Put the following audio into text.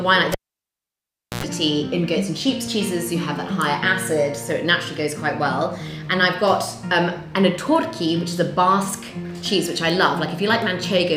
wine like acidity, in goats and sheep's cheeses, you have that higher acid, so it naturally goes quite well. And I've got um, an Etorki, which is a Basque cheese, which I love. Like if you like manchego,